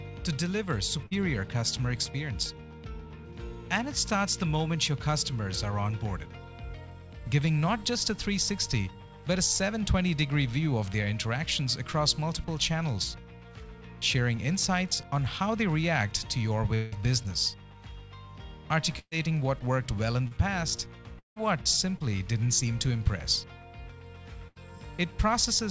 to deliver superior customer experience. And it starts the moment your customers are onboarded, giving not just a 360 but a 720 degree view of their interactions across multiple channels, sharing insights on how they react to your way business, articulating what worked well in the past what simply didn't seem to impress. It processes